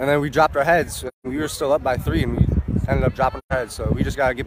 and then we dropped our heads. we were still up by three, and we ended up dropping heads. So we just got to get